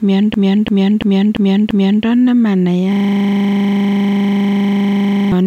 Miondo nemanaiyat mionik